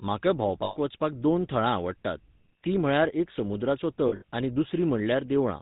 म्हाका भोंवपाक वचपाक दोन थळां आवडटात, तीं म्हळ्यार एक समुद्राचो तट आनी दुसरीं म्हणल्यार देवळां